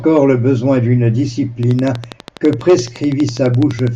encore le besoin d'une discipline que prescrivit sa bouche